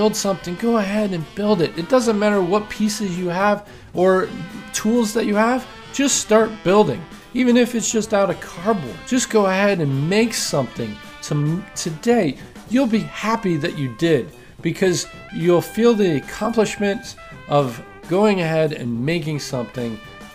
build something, go ahead and build it. It doesn't matter what pieces you have or tools that you have, just start building. Even if it's just out of cardboard, just go ahead and make something to, today. You'll be happy that you did because you'll feel the accomplishment of going ahead and making something